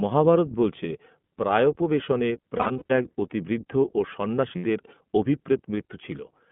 মহাভারত বলছে প্রায়োপবেশনে প্রাণত্যাগ অতি বৃদ্ধ ও সন্ন্যাসীদের অভিপ্রেত মৃত্যু ছিল